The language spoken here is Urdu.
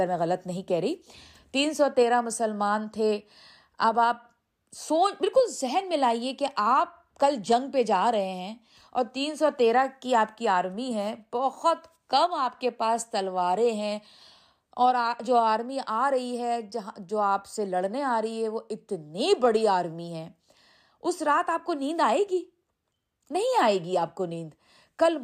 اگر میں غلط نہیں کہہ رہی تین سو تیرہ مسلمان تھے اب آپ سوچ بالکل ذہن میں لائیے کہ آپ کل جنگ پہ جا رہے ہیں اور تین سو تیرہ کی آپ کی آرمی ہے بہت کم آپ کے پاس تلواریں ہیں اور جو آرمی آ رہی ہے جہاں جو آپ سے لڑنے آ رہی ہے وہ اتنی بڑی آرمی ہے اس رات آپ کو نیند آئے گی نہیں آئے گی آپ کو نیند کل